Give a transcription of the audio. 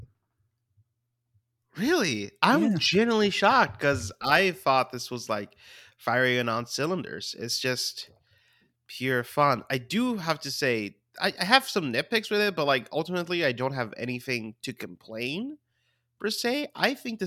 Really, I'm yeah. genuinely shocked because I thought this was like firing on cylinders. It's just pure fun. I do have to say, I, I have some nitpicks with it, but like ultimately, I don't have anything to complain per se. I think